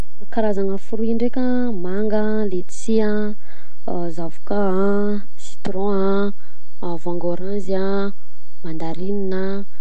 Karazana fruit ndreka a: manga a, letchie a, zavoka a, citron a, voangy ôranzy a, mandarine a,